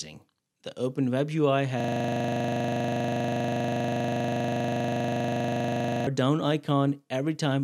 The Open Web UI has down icon every time